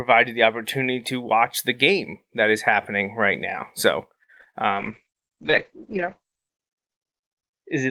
provide you the opportunity to watch the game that is happening right now. So um, that you know, is it